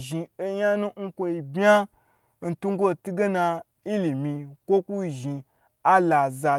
zhin oyan nu nkwo bye n tugena ilimi kwo la zhin alaza